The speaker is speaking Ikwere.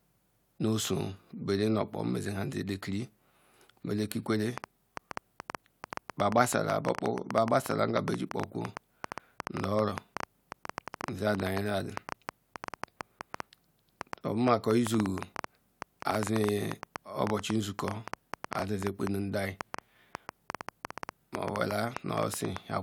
nu so nzen ha-zen le kiri melaki kwele ba basala nga be giri bakwo nu la nga be giri bakwo nu la oro nzin denrila obomako izu obokola obochi uzuko ayeze kpa ku nela alohoya nuoro nu sisi ahankwu